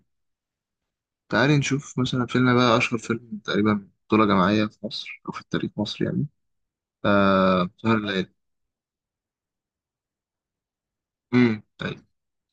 تعالي نشوف مثلا فيلم بقى أشهر فيلم تقريبا بطولة جماعية في مصر أو في التاريخ مصر يعني آه سهر الليالي أمم طيب